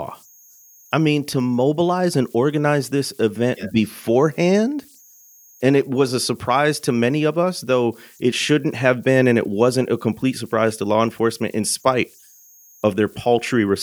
I mean, to mobilize and organize this event beforehand and it was a surprise to many of us, though it shouldn't have been, and it wasn't a complete surprise to law enforcement in spite of their paltry